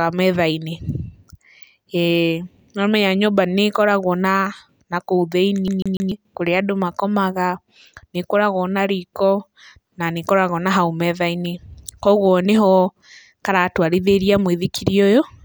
metha-inĩ ĩĩ, nĩũramenya nyũmba nĩ ĩkoragwo na nakũu thĩiniĩ, kũrĩa andũ makomaga, nĩ ĩkoragwo na riko na nĩ ĩkoragwo na hau metha-inĩ, koguo nĩho karatwarithĩria mũithikiri ũyũ